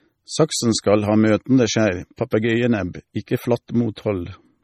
Saksen skal ha møtende skjær - papegøye-nebb - ikke flatt mothold.